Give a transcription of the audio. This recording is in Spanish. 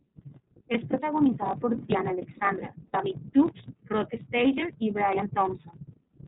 Es protagonizada por Tiana Alexandra, David Dukes, Rod Steiger y Brian Thompson.